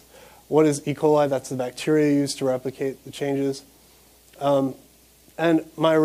what is E. coli, that's the bacteria used to replicate the changes. Um, and my